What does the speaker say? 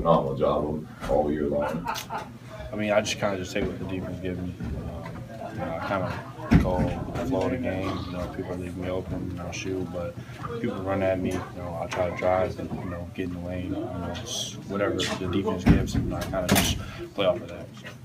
phenomenal job of all year long. I mean, I just kind of just take what the defense gives me. Um, you know, I kind of go flow the game. You know, people leave me open, I will shoot, but people run at me. You know, I try to drive, and you know, get in the lane. You know, whatever the defense gives, and I kind of just – play off of that.